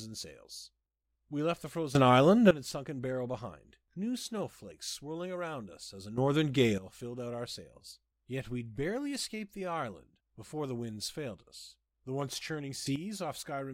sails. We left the frozen island and its sunken barrow behind, new snowflakes swirling around us as a northern gale filled out our sails. Yet we'd barely escaped the island before the winds failed us, the once churning seas off Skyrim's